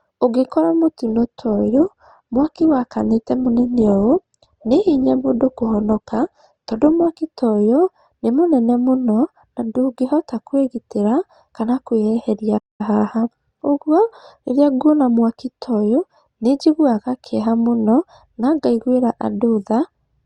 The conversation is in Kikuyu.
ũngĩkora mũtino toyũ, mwaki wakanĩte mũnene ũyũ, nĩ hinya mũndũ kũhonoka, tondũ mwaki toyũ nĩ mũnene mũno na ndũngĩhota kwĩgitĩra, kana kwĩyeheria haha, ũguo rĩrĩa nguona mwaki toyũ nĩ njiguwaga kĩeha mũno, na ngaigwĩra andũ tha,